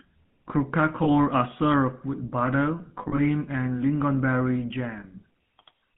Kroppkakor are served with butter, cream and lingonberry jam.